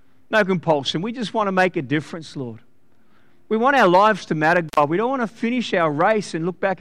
No compulsion. We just want to make a difference, Lord. We want our lives to matter, God. We don't want to finish our race and look back